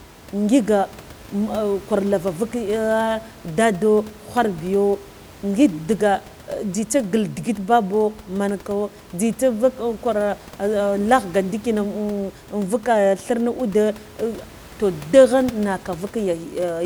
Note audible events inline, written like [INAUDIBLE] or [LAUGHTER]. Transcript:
ngik [HESITATION] gwar laro vula [HESITATION] ya dado ghwarbiyo ngik diga jzitsa gil digit babo manko jzitsa [HESITATION] vuk kwar laghga [HESITATION] ndikino invuk thina ude toh daghen naka vuk yaye [HESITATION]